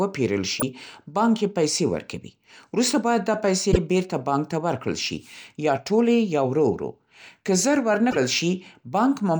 وپېرل شي، بانک یې پیسې ورکوي. وروسته باید دا پیسې بېرته بانک ته ورکړل شي. یا ټولې، یا ورو ورو. که زر ورنه کړل شي، بانک